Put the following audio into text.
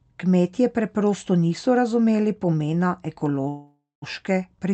Kmetje preprosto niso razumeli pomena ekološke